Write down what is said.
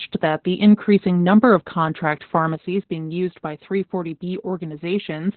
that the increasing number of contract pharmacies being used by 340B organizations